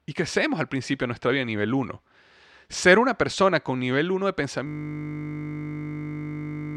y crecemos al principio de nuestra vida nivel 1. Ser una persona con nivel 1 de pensamiento